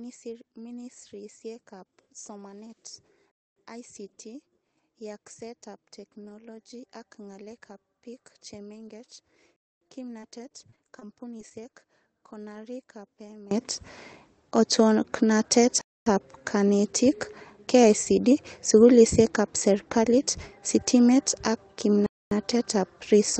minisrisiek ap somanet, ICT, Yaakseet ap teknoloji ak ng'alek ap piik chemengech, kimnatet, kampunisiek, konoraik ap emet, otwoknatet ap kanetiik, KICD, sugulisiek ap serkaliit, sitimet ak kimanatet ap risop,